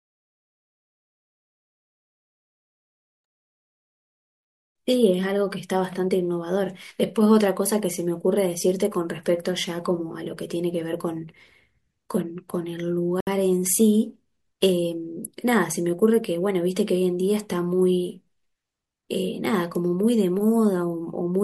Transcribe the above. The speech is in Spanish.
Sí, es algo que está bastante innovador. Después otra cosa que se me ocurre decirte con respecto ya como a lo que tiene que ver con, con, con el lugar en sí. em, nada, se me ocurre que, bueno, viste que hoy en día está muy eh, nada, como muy de moda o, o muy